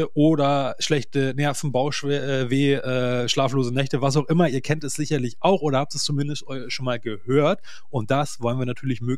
oder schlechte Nerven, Bauchweh, äh, äh, schlaflose Nächte, was auch immer. Ihr kennt es sicherlich auch oder habt es zumindest äh, schon mal gehört. Und das wollen wir natürlich